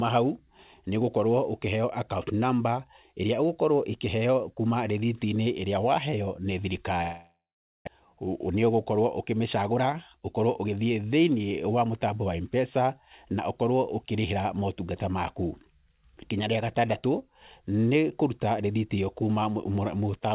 hau nĩũgũkorwo ũkĩheo akaunti namba ĩrĩa ũgũkorwo ũkĩheo kuma rĩthiti-inĩ ĩrĩa waheo nĩ thirikari. Nĩũgũkorwo ũkĩmĩcagũra ũkorwo ũgithiĩ thĩiniĩ wa mũtambo wa Mpesa na ũkorwo ũkĩrĩhĩra motungata maku. Ikinya rĩa gatandatũ nĩ ũruta rĩthiti ĩyo kuma mũtambo-inĩ